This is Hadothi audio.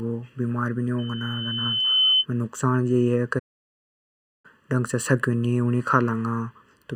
तो बीमार भी नी